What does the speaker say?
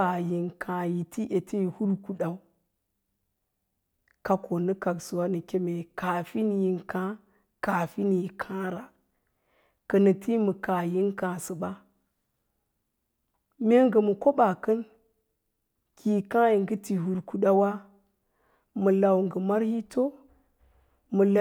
yin káá yi hur kuɗa eteu? Kakoo nə kaksəwa nə keme, kaafin yin káá, kaafin yi kááea, kənə tíí ma kaa yin káásəɓa mee ngə ma koɓaa kən ki yi ngə ti ngə hur kuɗa ma lau ngə mar hito, ma